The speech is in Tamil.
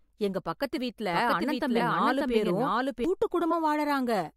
எங்க பக்கத்து வீட்ல அண்ணன் தம்பிங்க நாலு பேரும் கூட்டு குடும்பமா வாழறாங்க